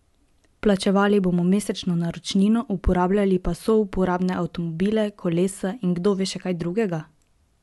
Plačevali bomo mesečno naročnino, uporabljali pa souporabne avtomobile, kolesa in kdo ve še kaj drugega?